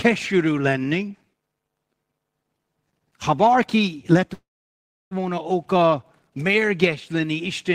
keserű lenni, ha bárki lett volna oka mérges lenni